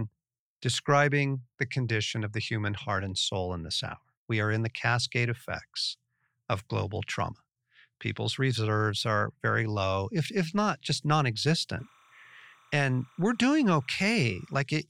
describing the condition of the human heart and soul in this hour. We are in the cascade effects of global trauma. People's reserves are very low, if, if not just non existent. And we're doing okay. Like,